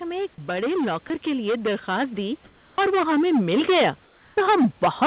میں ایک بڑے لاکر کے لیے درخواست دی اور وہ ہمیں مل گیا تو ہم بہت